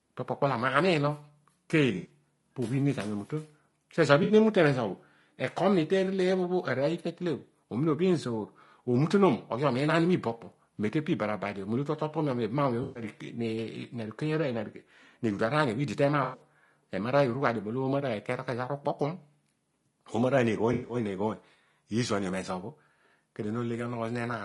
Ipa pokpolo ami na miinoghi ibanneghe ubhinini zami omutiom akom ni te nelle bho aroiy iibha neteilebho omin obhim zoor omution oghi omiin ami mokpo tepa ibarabadi lo otu otughumiom aani mibamawuny nanikenya aroiy nighudu araani obho idi tema ema aroiy omghadio molo ooma aroiy kero zezo bho aru ukpokumi oomaroiy neeghoiy neeghoiy iizuangadio mezobhoi